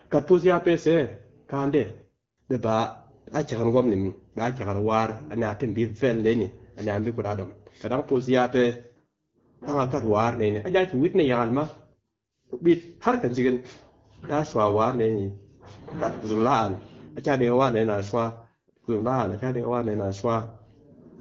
kat puus ya peh se kaa dee ɓe baa a kyakar gwom dee ni, daa kyakar war, a ni a tɨ bii vel dee ni a nia bii ku ɗaa ɗom, kat ɗang puus ya pe dang a kat war dee ni, ɓe daa ki wit mee yakal ma ku bɨt har kɨjikin daa shuwa war dee ni kat kuzum laa an, a kia deke war dee ni a shuwa, kuzum laa an akia deke war dee ni a shuwa